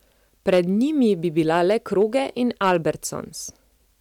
Pred njimi bi bila le Kroge in Albertsons.